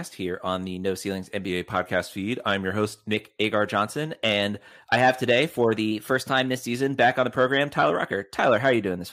here on the No Ceilings NBA podcast feed. I'm your host, Nick Agar Johnson, and I have today, for the first time this season, back on the program, Tyler Rucker. Tyler, how are you doing this